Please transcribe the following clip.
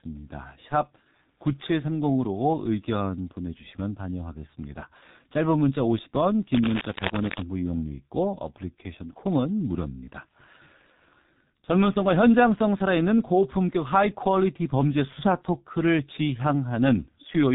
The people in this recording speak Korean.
있습니다. 샵 9730으로 의견 보내주시면 반영하겠습니다. 짧은 문자 50원, 긴 문자 100원의 정보 이용료 있고 어플리케이션 콩은 무료입니다. 전문성과 현장성 살아있는 고품격 하이 퀄리티 범죄 수사 토크를 지향하는 수요일